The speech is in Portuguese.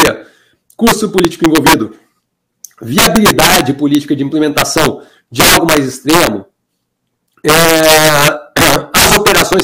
vê custo político envolvido, viabilidade política de implementação de algo mais extremo, é, as operações